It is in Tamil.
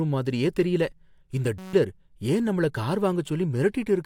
மாதிரியே தெரியல. இந்த டீலர் ஏன் நம்மள கார் வாங்கச் சொல்லி மிரட்டிட்டு